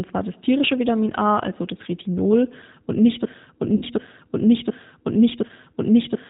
zwar das tierische Vitamin A, also das Retinol, und nicht aufnimmst,